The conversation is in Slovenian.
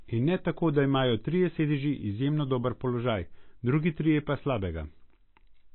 In ne tako, da imajo trije sedeži izjemno dober položaj, drugi trije pa slabega.